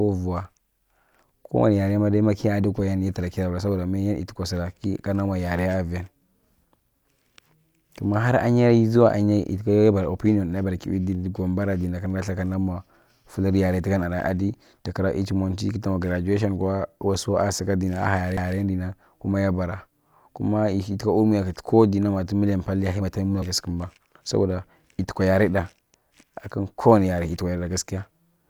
vwa ko wani yaredae ma de ma kiaadi kwa yan itukwa sura kan da mwa yare avian tina ahinyae har zuwa ahanyaye ituka yabara opinion ki wi dik gombara dina kam daa ltha kam daa mwa furil yare tuka aray adi takira echi monti kandaa mwa girraduation kwae waiso aasi tika dina aha yare dina kuma yabara kumo ihi tu omo’ya koo dinan ma ti milian palth yaye ma ma taambi na ita sukumba saboda itukwa yare tda akang ko wane yare itikwa yaretda giskia